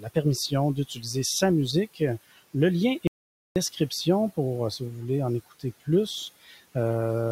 la permission d'utiliser sa musique. Le lien est description pour euh, si vous voulez en écouter plus euh,